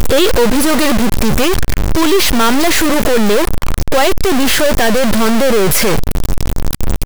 এই অভিযোগের ভিত্তিতে পুলিশ মামলা শুরু করলেও কয়েকটা বিষয়ে তাদের ধন্ধ রয়েছে